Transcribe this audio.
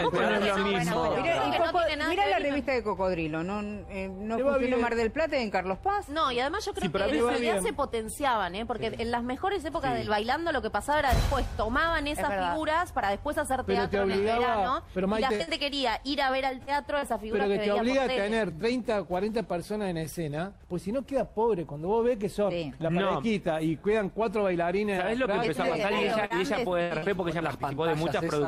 no es lo mismo. Mirá, la revista de Cocodrilo, no, eh, no Mar del Plata en Carlos Paz. No, y además yo creo que en realidad se potenciaban, ¿eh? porque en las mejores épocas del bailando lo que pasaba era después tomaban esas figuras para después hacer teatro Pero y la gente quería ir a ver al teatro esas figuras pero que, te obliga a tener 30, 40 personas en escena, pues si no queda pobre. Cuando vos ves que son la parejita y quedan cuatro bailarines. ¿Sabés lo que empezó a y ella puede dar fe porque ella participó de muchas